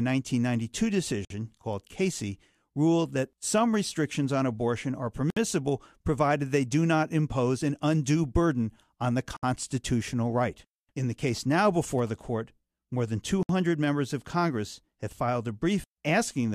1992 decision called Casey, ruled that some restrictions on abortion are permissible provided they do not impose an undue burden on the constitutional right. In the case now before the court, more than 200 members of Congress have filed a brief asking the